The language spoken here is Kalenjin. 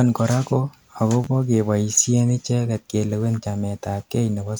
korak ko agobo keboishen icheget kelewen chamet ab gei nebo